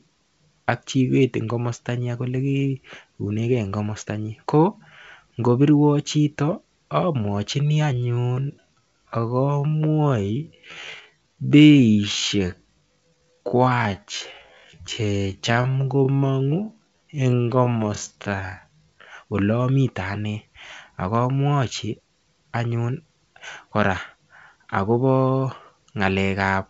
ak chiket eng komosta nyin ak olekiunege eng komosta nyin ko ngobirwo chito amwachini anyun akomwoi beiishek kwach che cham komongu eng komosta ole amite ane akamwochi anyun kora akobo ng'alek ap